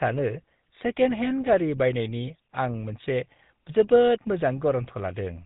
सानो सेकेन्ड-हेन्ड गारि बायनायनि आं मोनसे जोबोद मोजां गरन्थ लादों।